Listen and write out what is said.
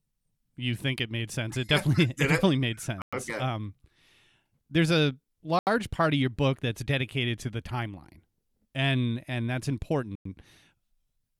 you think it made sense. It definitely it definitely it? made sense. Okay. Um, there's a large part of your book that's dedicated to the timeline, and and that's important.